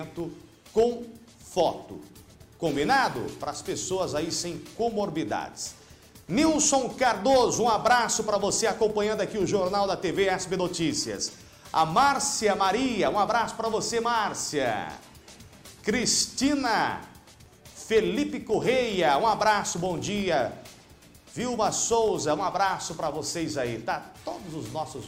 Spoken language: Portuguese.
com foto. Combinado? Para as pessoas aí sem comorbidades. Nilson Cardoso, um abraço para você acompanhando aqui o Jornal da TV SB Notícias. A Márcia Maria, um abraço para você, Márcia. Cristina Felipe Correia, um abraço, bom dia. Vilma Souza, um abraço para vocês aí, tá? Todos os nossos